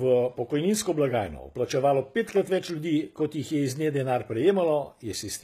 v pokojninsko blagajno vplačevalo petkrat več ljudi, kot jih je iz nje denar prejemalo, je sistem